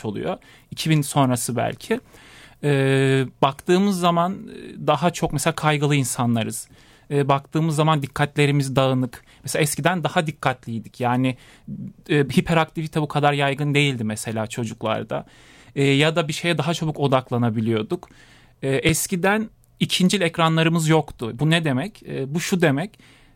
oluyor. 2000 sonrası belki. E, baktığımız zaman e, daha çok mesela kaygılı insanlarız e, baktığımız zaman dikkatlerimiz dağınık. Mesela eskiden daha dikkatliydik. Yani e, hiperaktivite bu kadar yaygın değildi mesela çocuklarda e, ya da bir şeye daha çabuk odaklanabiliyorduk. E, eskiden ikincil ekranlarımız yoktu. Bu ne demek? E, bu şu demek.